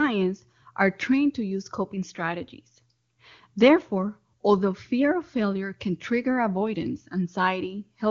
clients are trained to use coping strategies. Therefore, although fear of failure can trigger avoidance, anxiety,